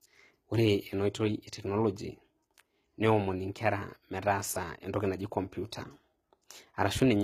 ore ena oitoi e toknology neomoni inkera meetasa entoki naaji komputer ashu ninye